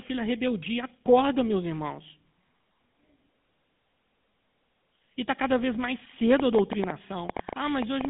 filho à rebeldia. Acorda, meus irmãos. E está cada vez mais cedo a doutrinação. Ah, mas hoje